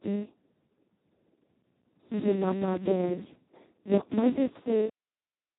gi ngima maber . Jok madhi pur